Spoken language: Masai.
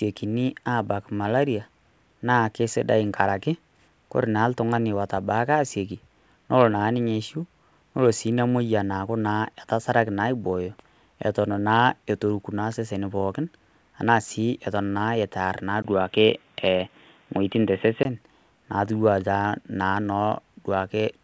kesiokini abak malaria naa kisidai tenkaraki ore naa oltung'ani otabaki asioki nelo ninye aishiu nelo naa ena moyian aku etasaraki aiboyo Eton eitu eruk osesen pookin ashu Eton eitu ear wuejitin ena tosesen ena